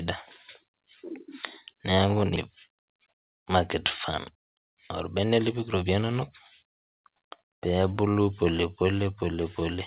nekau market fund orbene lipik iropiyiani inonok peebulu pole pole pole pole.